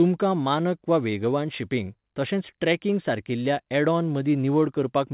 तुमकां मानक वा वेगवान शिपिंग, तशेंच ट्रॅकिंग सारकिल्या ऍड ऑन मदीं निवड करपाक